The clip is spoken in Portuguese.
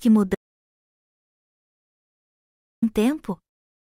que mudança tempo?